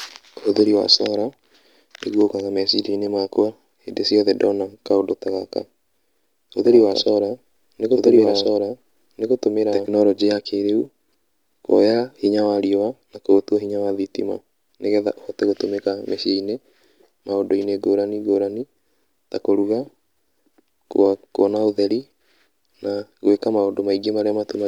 Ũhũthĩri wa solar nĩguo ũkaga meciria-inĩ makwa hĩndĩ ciothe ndona kaũndũ ta gaka. Ũhũthĩri wa Solar nĩ gũtũmĩra tekinoronjĩ ya kĩrĩu kuoya hinya wa riũa na kũutua hinya wa thitima nĩgetha ũhote gũtũmĩka mĩciĩ-inĩ maũndũ-inĩ ngũrani ngũrani ta kũruga, kuona ũtheri na gwĩka maũndũ maingĩ marĩa matũmagĩra